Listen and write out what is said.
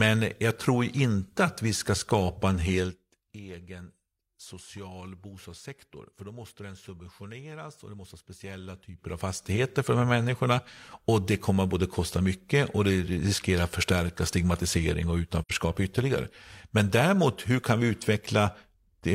Men jag tror inte att vi ska skapa en helt egen social bostadssektor. För då måste den subventioneras och det måste ha speciella typer av fastigheter för de här människorna. Och det kommer både kosta mycket och det riskerar att förstärka stigmatisering och utanförskap ytterligare. Men däremot, hur kan vi utveckla de